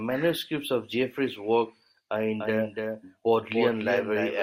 manuscripts of Geoffrey's works are in the Bodleian Library